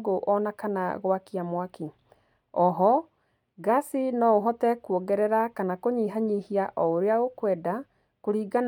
ngũ ona kana gwakia mwaki. Oho ngaci no ũhote kwongerera kana kũnyihanyihia oũrĩa ũkwenda, kũringana